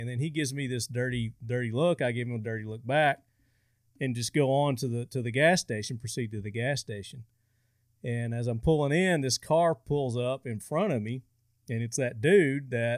And then he gives me this dirty, dirty look. I give him a dirty look back, and just go on to the to the gas station. Proceed to the gas station. And as I'm pulling in, this car pulls up in front of me, and it's that dude that